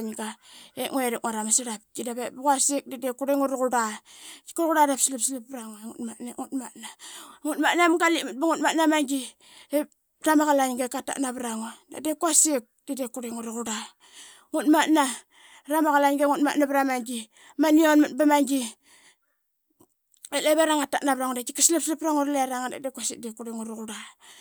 qalainga i nguara ma srlaptki davip quasik de de qurlingua. Raqurla dap slap slap prangua i ngut matna ma galip matki ba ngut manta ma gi tama qalainga i qatat navrangua da diip quasik de diip qurlinga raqurla. Ngut manta rama qalainga i ngut ma gia tama qalainga i qatat navrangua da diip quasik de diip qurlingua raqurla. Ngut matna rama qalainga i ngut matna ma gi. ama nionmat bama gi ip levirang ngatat navrangua. Da qaitkika slap slap prangua ra liranga da de quasik. de diip qurlingua raqurla